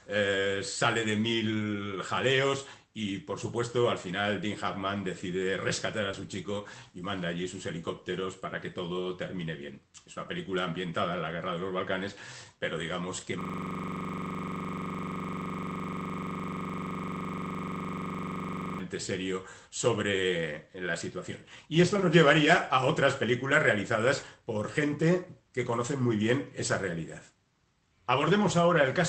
eh, sale de mil jaleos y por supuesto, al final Dean Hackman decide rescatar a su chico y manda allí sus helicópteros para que todo termine bien. Es una película ambientada en la guerra de los Balcanes, pero digamos que más serio sobre la situación. Y esto nos llevaría a otras películas realizadas por gente que conoce muy bien esa realidad. Abordemos ahora el